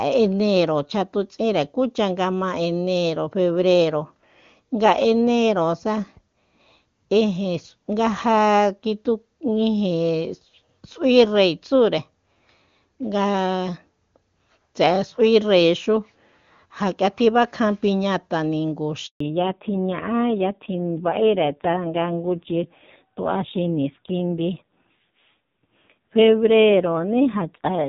Tse'e enero chatutsínre kucha nga ma enero febrero nga enerosa ijin nga ja s'ui rey tsúre nga tse'e s'ui rey xú ja k'ia tjibakan piñata ninguxi ya tjiñ'a ya tjiba'ere tsanga ngúchi tuaxi niskindi febrero ní ja